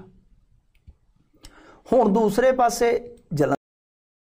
ਆ ਹੁਣ ਦੂਸਰੇ ਪਾਸੇ ਜਲੰਧਰ